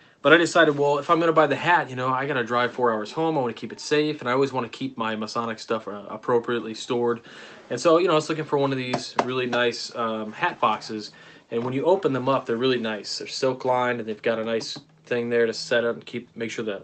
But I decided, well, if I'm gonna buy the hat, you know, I gotta drive four hours home. I want to keep it safe, and I always want to keep my Masonic stuff uh, appropriately stored. And so, you know, I was looking for one of these really nice um, hat boxes. And when you open them up, they're really nice. They're silk lined, and they've got a nice thing there to set up and keep make sure that